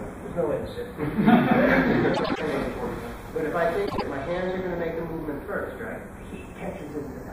there's no way to sit. but if I think that my hands are going to make the movement first, right? He catches into